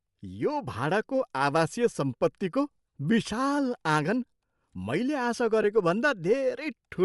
यो भाडाको आवासीय सम्पत्तीको विशाल आँगन मैले आशा गरेको भन्दा धेरै ठुलो